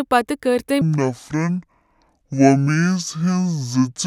پتہٕ کٔر تٔمہِ نفرن وۄمیز ہٕنٛز زٕژِ